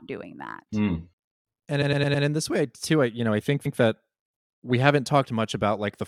doing that. Mm and in this way too, I you know I think that we haven't talked much about like the